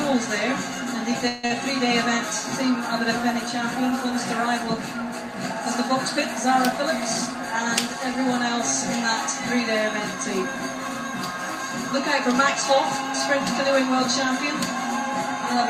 goals there. Indeed, their three-day event team are the defending champions, once the rival the box pit, Zara Phillips and everyone else in that three-day event team. Look out for Max Hoff, sprint canoeing world champion. He'll have